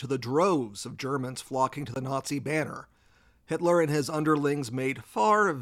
to the droves of Germans flocking to the Nazi banner. Hitler and his underlings made far